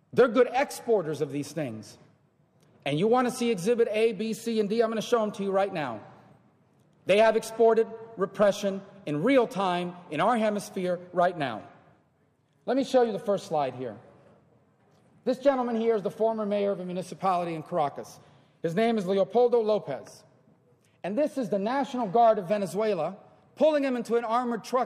they're good exporters of these things. And you want to see exhibit A, B, C, and D? I'm going to show them to you right now. They have exported repression in real time in our hemisphere right now. Let me show you the first slide here. This gentleman here is the former mayor of a municipality in Caracas. His name is Leopoldo Lopez. And this is the National Guard of Venezuela pulling him into an armored truck